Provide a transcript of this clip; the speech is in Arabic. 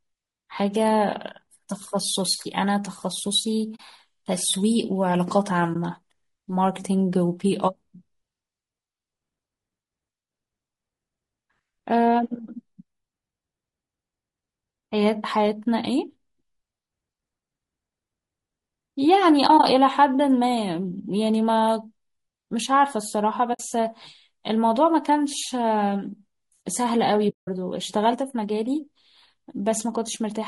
حاجة تخصصي انا تخصصي تسويق وعلاقات عامة ماركتينج وبي ار أه حيات حياتنا ايه يعني اه الى حد ما يعني ما مش عارفة الصراحة بس الموضوع ما كانش آه، سهل قوي برضو اشتغلت في مجالي بس ما كنتش مرتاحة